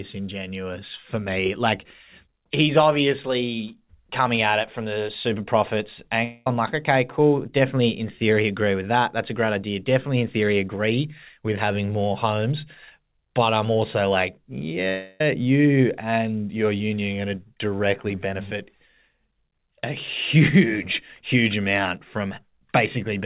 disingenuous for me. Like, he's obviously coming at it from the super profits angle. I'm like, okay, cool. Definitely in theory agree with that. That's a great idea. Definitely in theory agree with having more homes. But I'm also like, yeah, you and your union are going to directly benefit a huge, huge amount from basically